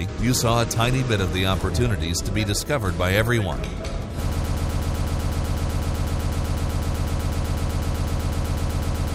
you saw a tiny bit of the opportunities to be discovered by everyone.